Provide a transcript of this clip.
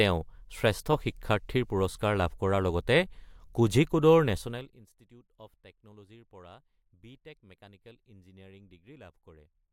তেওঁ শ্ৰেষ্ঠ শিক্ষাৰ্থীৰ পুৰস্কাৰ লাভ কৰাৰ লগতে কোঝিকোডৰ নেচনেল ইনষ্টিটিউট অৱ টেকন’ল’জীৰ পৰা B tech mechanical engineering degree লাভ কৰে।